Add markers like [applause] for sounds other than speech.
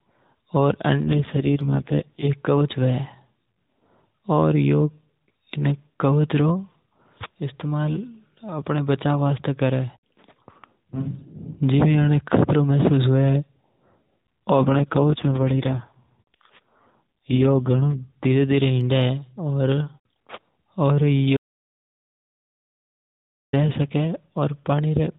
हवे [noise] अनमे शरीर माथे एक कवच हवे। खत्रोन हवे जणा ए बनमे वद जावे कवच में और यो घनो धीरे धीरे हिंडे और यो रह सके।